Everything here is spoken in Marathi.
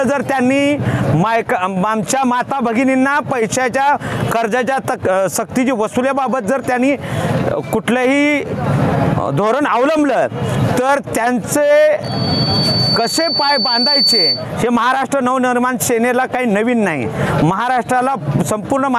जर त्यांनी मायक आमच्या माता भगिनींना पैशाच्या कर्जाच्या तक सक्तीची वसुल्याबाबत जर त्यांनी कुठलंही धोरण अवलंबलं तर त्यांचे कसे पाय बांधायचे हे महाराष्ट्र नवनिर्माण सेनेला काही नवीन नाही महाराष्ट्राला संपूर्ण